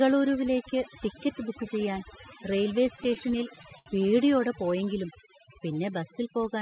ബെംഗളൂരുവിലേക്ക് ticket book ചെയ്യാൻ railway സ്റ്റേഷനിൽ പേടിയോടെ പോയെങ്കിലും പിന്നെ ബസിൽ പോകാൻ